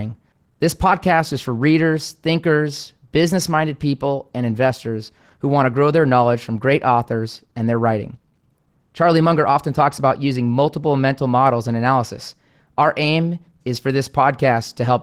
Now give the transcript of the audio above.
This podcast is for readers, thinkers, business minded people, and investors who want to grow their knowledge from great authors and their writing. Charlie Munger often talks about using multiple mental models and analysis. Our aim is for this podcast to help